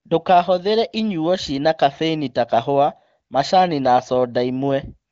Ndũkahũthĩre inyuo ciĩna kabeini ta kahũa, macani na coda imwe